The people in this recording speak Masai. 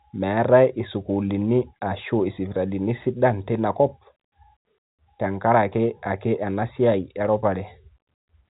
meetae isukuulini ashu isipitalini sidan tinakop, tenkaraki ake enasiai eropare.